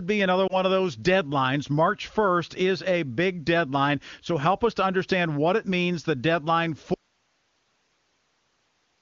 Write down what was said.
be another one of those deadlines. March 1st is a big deadline. So help us to understand what it means the deadline for